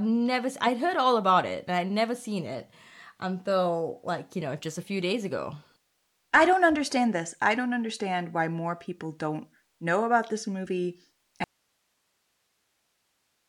never, I'd heard all about it, and I'd never seen it until, like, you know, just a few days ago. I don't understand this. I don't understand why more people don't know about this movie and